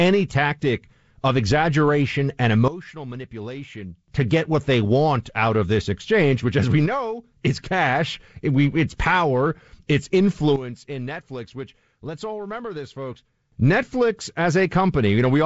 any tactic of exaggeration and emotional manipulation to get what they want out of this exchange, which as we know is cash, it's power, it's influence in Netflix, which let's all remember this, folks. Netflix as a company, you know, we